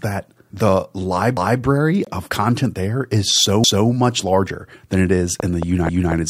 that the library of content there is so much larger than it is in the United States.